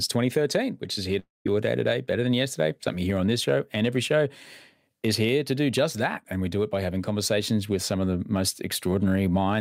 2013, which is here to your day to day better than yesterday. Something here on this show and every show is here to do just that. And we do it by having conversations with some of the most extraordinary minds